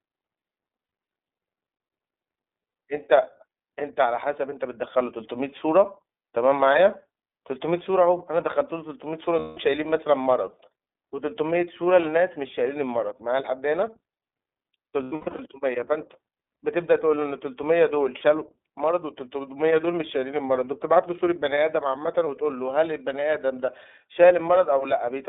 انت انت على حسب انت بتدخله 300 صوره تمام معايا 300 صوره اهو انا دخلت له 300 صوره شايلين مثلا مرض و300 صوره لناس مش شايلين المرض معايا لحد هنا 300 و300 فانت بتبدا تقول له ان 300 دول شالوا مرض وال 300 دول مش شايلين المرض بتبعت له صوره بني ادم عامه وتقول له هل البني ادم ده شايل المرض او لا